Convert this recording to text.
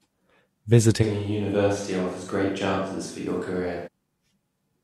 Visiting a university offers great chances for your career.